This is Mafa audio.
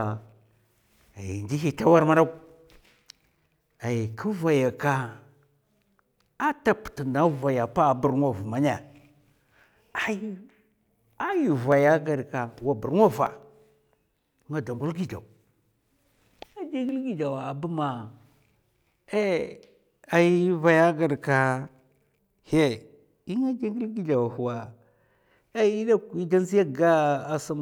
Ai ndhi ta war madawk ai ka vaya ka ata pt nda vaya pa a burngova mèna ai, a vaya ngad ka wa burngova nga da ngul gidaw ngada ngèl gidaw wa bma? Ai a vaya ghad ka, hai i dè ngèl gidaw wa huwa? Ai dawk i da ndzai ga asam